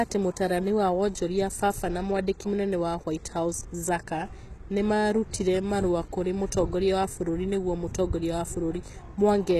atĩ mũtaarani wa wonjoria Baba na mwandiki mũnene wa White House Zaka nĩ marutire marũa kũrĩ mũtongoria wa bururi nĩgwo mũtongoria wa bururi Mwangeka